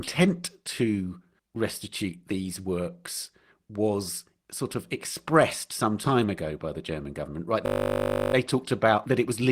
intent to restitute these works was sort of expressed some time ago by the German government, right? They talked about that it was